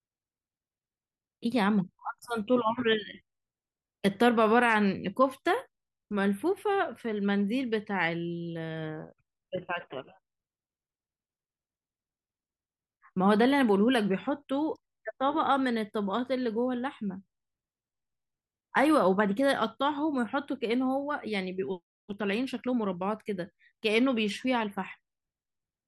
ايه يا عم اصلا طول عمر الطرب عبارة عن كفتة ملفوفة في المنديل بتاع ال... بتاع الطرب ما هو ده اللي انا بقوله لك بيحطوا طبقه من الطبقات اللي جوه اللحمه ايوه وبعد كده يقطعهم ويحطوا كأنه هو يعني بيبقوا طالعين شكلهم مربعات كده كأنه بيشويه على الفحم